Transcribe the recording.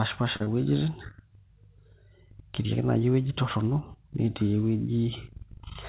kepaashipaasha iweujitin ketii ake naaji ewueji torono netii ewueji